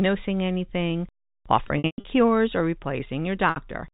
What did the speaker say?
diagnosing anything, offering any cures, or replacing your doctor.